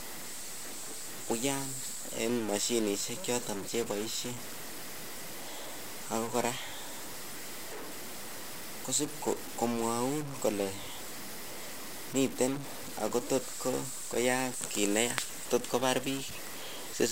uyan en moshinisiekchoton cheboisien ako kora kosipko mwoun kole miten ogo tot koyaak kit neya, tot kobar biik sisib